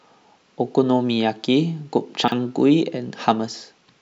Okonomiyaki Gobchang Gui and Hummus